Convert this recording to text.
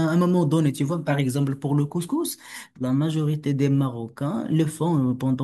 un moment donné. Tu vois, par exemple, pour le couscous, la majorité des Marocains le font euh, pendant